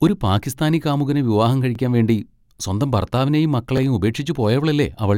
ഒരു പാകിസ്ഥാനി കാമുകനെ വിവാഹം കഴിക്കാൻ വേണ്ടി സ്വന്തം ഭർത്താവിനെയും മക്കളെയും ഉപേക്ഷിച്ച് പോയവളല്ലേ അവൾ!